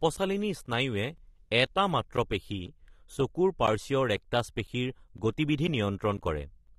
অপচালিনী স্নায়ুৱে এটা মাত্ৰ পেশী, চকুৰ পাৰ্শ্বীয় ৰেক্টাছ পেশীৰ গতিবিধি নিয়ন্ত্ৰণ কৰে।